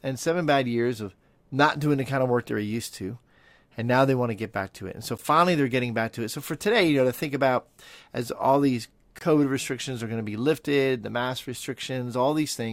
and seven bad years of not doing the kind of work they were used to, and now they want to get back to it. And so finally, they're getting back to it. So for today, you know, to think about as all these COVID restrictions are going to be lifted, the mask restrictions, all these things,